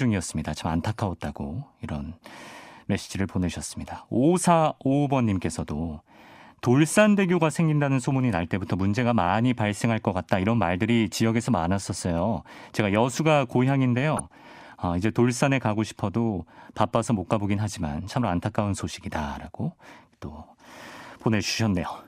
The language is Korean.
중이었습니다. 참 안타까웠다고 이런 메시지를 보내셨습니다. 5455번님께서도 돌산대교가 생긴다는 소문이 날 때부터 문제가 많이 발생할 것 같다 이런 말들이 지역에서 많았었어요. 제가 여수가 고향인데요. 아, 이제 돌산에 가고 싶어도 바빠서 못 가보긴 하지만 참으로 안타까운 소식이다라고 또 보내주셨네요.